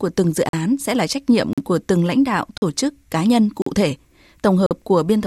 của từng dự án sẽ là trách nhiệm của từng lãnh đạo, tổ chức, cá nhân cụ thể. Tổng hợp của biên tập